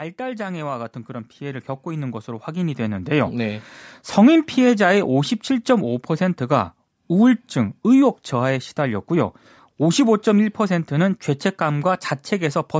발달 장애와 같은 그런 피해를 겪고 있는 것으로 확인이 되는데요. 네. 성인 피해자의 57.5%가 우울증, 의욕 저하에 시달렸고요. 55.1%는 죄책감과 자책에서